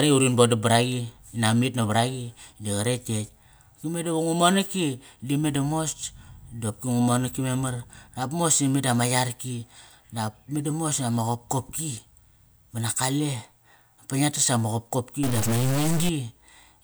urin bodam baraqi nama mit navaraqi di qaretk yetk. Meda va ngu monaki, di meda mos da opki ngu monaki memar, dap mos da meda ma yarki. Dap meda mos dama qopkopki. Ba nak kale, pa ngia tas tama qopkopki dap ma ningning-gi.